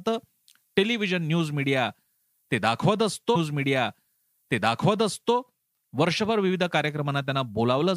television news media ते दाखवत असतो वर्षभर विविध कार्यक्रमांना त्यांना बोलावलं